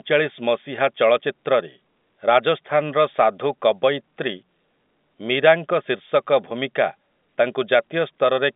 ମସିହା ଚଳଚ୍ଚିତ୍ରରେ ରାଜସ୍ଥାନର ସାଧୁ କବୟିତ୍ରୀ ମୀରାଙ୍କ ଶୀର୍ଷକ ଭୂମିକା ତାଙ୍କୁ ଜାତୀୟ ସ୍ତରରେ